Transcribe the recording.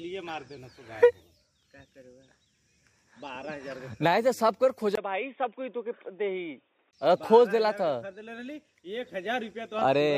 मार देना तो क्या करूँगा बारह हजार नहीं तो सब कर खोजा भाई सब कोई तो के दे खोज दिला था एक हजार रुपया तो अरे